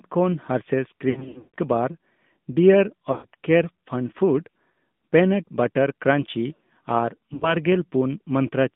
ᱠᱷᱚᱱ Hershey's creamy milk bar, ᱰᱤᱟᱨᱹ ᱳᱭᱮᱴᱠᱮᱨ ᱯᱷᱟᱱᱯᱷᱩᱰᱚᱥ ᱚᱤᱱᱟᱴ ᱵᱟᱨᱟᱴ ᱠᱨᱟᱧᱡᱤ ᱟᱨ ᱵᱟᱨᱜᱮᱞ ᱯᱩᱱ ᱢᱟᱱᱛᱨᱟ